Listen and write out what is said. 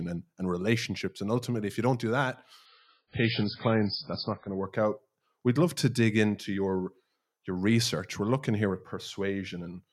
and, and relationships and ultimately if you don't do that patients clients that's not going to work out we'd love to dig into your your research. We're looking here at persuasion and